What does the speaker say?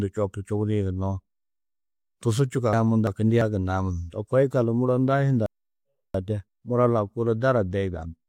čoopu čubudĩ gunnoo, tusu čûku hakindiã munda gunnaá munum. To koo yikallu, muro ndai hundã de mura lau kunu darar de yidanú